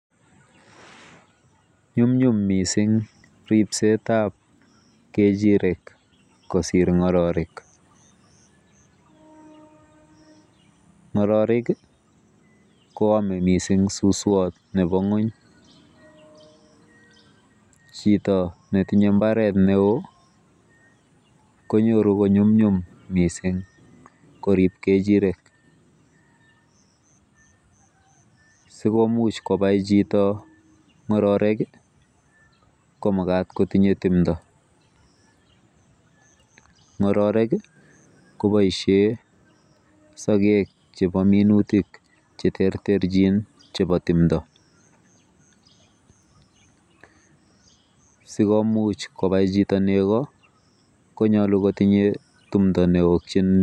Ny'umny'um missing ripset ab kechiret kosir ng'ororek, ng'ororek i koome missing suswot nebo ng'weny ,chito netinye imbaret neo konyoru kony'umny'um korib kechirek ,sikobit kotinye chito ng'ororek ii komagat kotinye timdo, ng'ororek ii koboisien sokek chebo minutik cheterterchin chebo timdo, sikomuch kobai chito kobai nego konyolu kotinye tumdo neyotjin newokyin